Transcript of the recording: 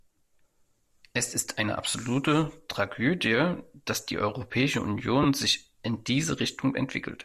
Es ist eine absolute Tragödie, dass die Europäische Union sich in diese Richtung entwickelt.